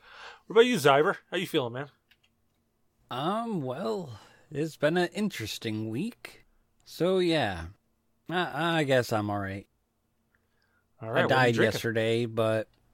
What about you, Zyber? How you feeling, man? Um, well, it's been an interesting week. So yeah, I, I guess I'm all right. All right. I died yesterday, but